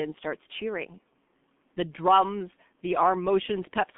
starts cheering. The drums, the arm motions pep